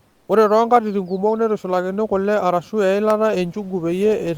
Ore too nkatitin kumok neitushulakini kule arashu eilata e njugu peyie